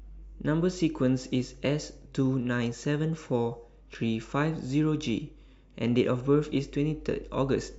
Number sequence IS S two nine seven four three five Zero G and Date of birth IS twenty Third August